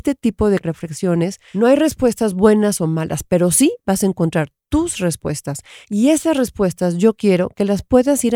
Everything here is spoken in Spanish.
este tipo de reflexiones. No hay respuestas buenas o malas, pero sí vas a encontrar tus respuestas. Y esas respuestas yo quiero que las puedas ir